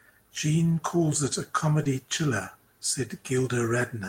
"Gene calls it a 'comedy chiller'," said Gilda Radner.